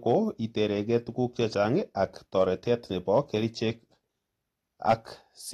ko iterenke tuguk chechang ak, toretet nepo kerichek ak